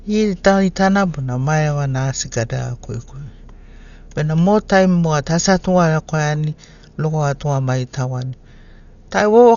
gitagitana bona marevana asi gadara korikori bena mo taim moga asi atugarekwaiani logo atugamagi tagoani vovoka